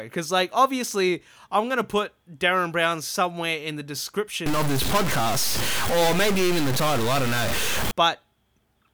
Because, like, obviously, I'm going to put Derren Brown somewhere in the description of this podcast, or maybe even the title. I don't know. But